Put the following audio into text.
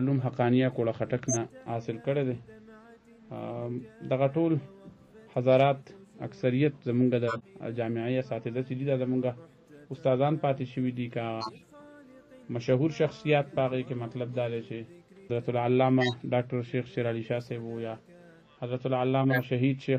دارالعلوم حقانیه کوړه خټک نه حاصل کړی دی دغه ټول حضرات اکثریت زمونږ د جامعې اساتذه چې دي دا زمونږ استادان پاتې شوي دي که مشهور شخصیت پاغې کې مطلب دا دی چې حضرت العلامه ډاکټر شیخ شیر علي شاه صاحب یا حضرت العلامہ شهید شیخ